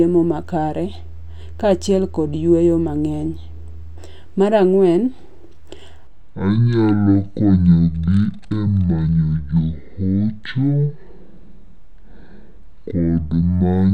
makare ka achiel kod yueyo mang'eny. Mar ang'wen, anyalo konyo gi e manyo jo hocho kod manyo